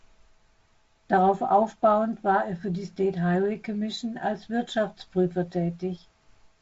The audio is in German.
Darauf aufbauend war er für die "State Highway Commission" als Wirtschaftsprüfer tätig.